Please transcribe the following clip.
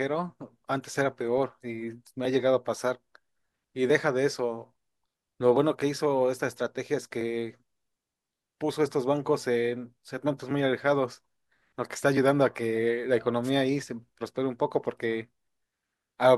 cajero, antes era peor y me ha llegado a pasar. Y deja de eso. Lo bueno que hizo esta estrategia es que puso estos bancos en segmentos muy alejados, lo que está ayudando a que la economía ahí se prospere un poco porque al